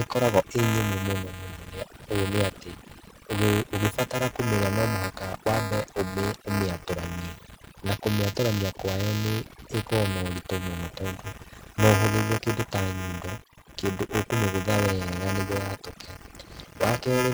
ĩkoragwo íĩ nyũmũ mũno mũno ũũ nĩ atĩ ũgĩbatara kũmĩrĩa no nginya wambe ũmĩatũranie na kũmĩatũrania kwayo nĩ ĩkoragwo no uritũ mũno tondũ no ũhũthĩrire kĩndũ ta nyundo, kĩndũ ũkũmĩgũtha wega nĩguo yatũke. Wa kerĩ